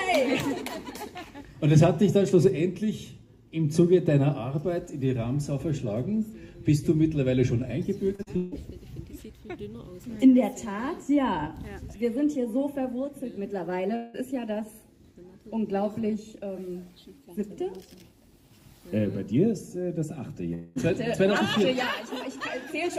Yay! Und es hat dich dann schlussendlich im Zuge deiner Arbeit in die Ramsau verschlagen, bist du mittlerweile schon eingebürgert In der Tat, ja. Wir sind hier so verwurzelt mittlerweile. ist ja das unglaublich ähm, siebte. Äh, bei dir ist äh, das achte Jahr. Achte, 2004. achte Jahr. Ich, ich zähle schon